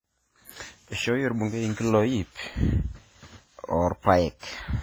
Keishooyie orbungei inkiloi ntomomi iip orpaek